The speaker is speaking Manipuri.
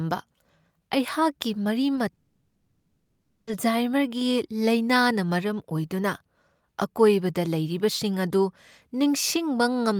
ꯑꯩꯍꯥꯛꯀꯤ ꯃꯔꯤ ꯃꯇꯥ ꯑꯜꯖꯥꯏꯃꯔꯒꯤ ꯂꯥꯏꯅꯥꯅ ꯃꯔꯝ ꯑꯣꯏꯗꯨꯅ ꯑꯀꯣꯏꯕꯗ ꯂꯩꯔꯤꯕꯁꯤꯡ ꯑꯗꯨ ꯅꯤꯡꯁꯤꯡꯕ